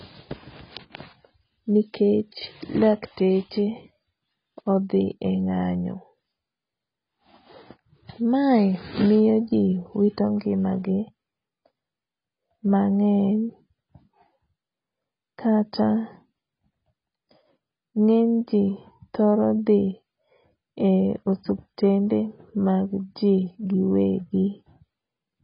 nikech lakteche odhi e ng'anyo. Mae miyo ji wito ngima gi mang'eny kata ng'eny ji thoro dhi e osuptende mag ji giwegi